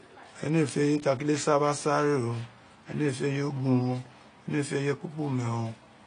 ene ee fe eye ta kele sa wa sa re o ene eee fe oye ogun ene ee